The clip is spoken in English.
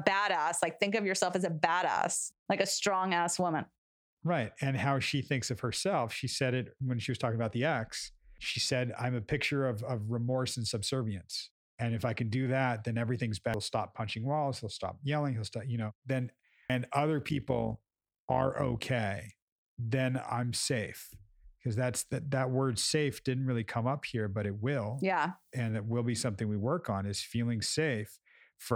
badass. Like, think of yourself as a badass, like a strong ass woman. Right. And how she thinks of herself. She said it when she was talking about the ex. She said, I'm a picture of, of remorse and subservience. And if I can do that, then everything's better he'll stop punching walls, he'll stop yelling, he'll stop, you know, then when other people are okay, then I'm safe. Because that's that that word safe didn't really come up here, but it will. Yeah. And it will be something we work on is feeling safe. For